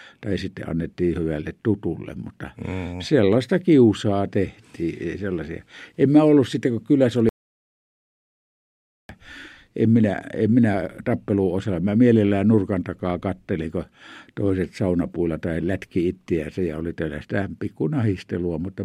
tai sitten annettiin hyvälle tutulle, mutta mm. sellaista kiusaa tehtiin, sellaisia. En mä ollut sitten, kun kylässä oli en minä, en minä tappelu osaa. Mä mielellään nurkan takaa kattelin, kun toiset saunapuilla tai lätki ittiänsä ja oli tällaista pikkunahistelua, mutta